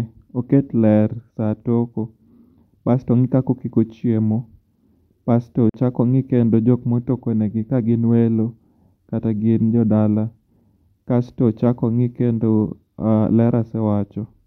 o ket ler sach toko bas onge kaka okiko chiemo bas to ongi joma otoko ne gi ka gin welo kata gin jo dala kasto ochak o ngi kendo ler asewacho